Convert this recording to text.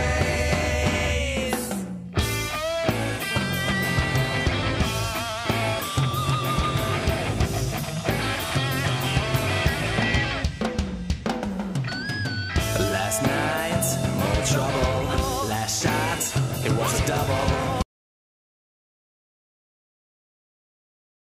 trouble. Last shot, it was a double.